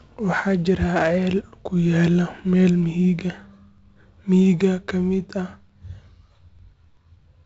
Waxaa jirta ceel ku yaalla meel miyiga ka mid ah